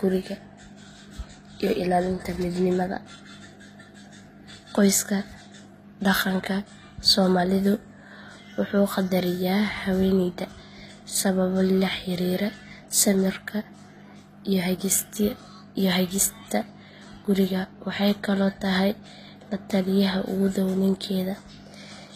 guriga iyo ilaalinta midnimada qoyska dhaqanka soomaalidu wuxuu qadariyaa haweeneyda sababo la xiriira samirka iyo hagista guriga waxay kaloo tahay la taliyaha ugu dhaw ninkeeda